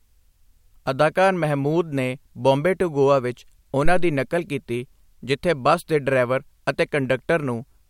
ਅਦਾਕਾਰ ਮਹਿਮੂਦ ਨੇ 'ਬੰਬੇ ਟੂ ਗੋਆ' ਵਿੱਚ ਉਨ੍ਹਾਂ ਦੀ ਨਕਲ ਕੀਤੀ ਜਿੱਥੇ ਬੱਸ ਦੇ ਡਰਾਈਵਰ ਅਤੇ ਕੰਡਕਟਰ ਨੂੰ